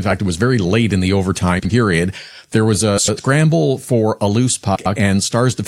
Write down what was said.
fact, it was very late in the overtime period. There was a scramble for a loose puck, and Stars